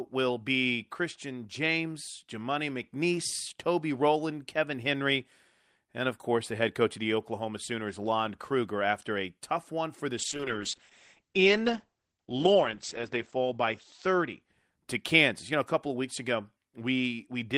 will be Christian James, Jamuni McNeace, Toby Rowland, Kevin Henry, and of course the head coach of the Oklahoma Sooners, Lon Kruger, after a tough one for the Sooners in Lawrence as they fall by 30 to Kansas. You know, a couple of weeks ago, we we did